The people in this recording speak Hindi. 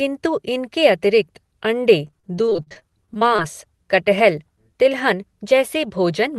किंतु इनके अतिरिक्त अण्डे, दूध, माँस, कट्हल, तिलहन जैसे भोजन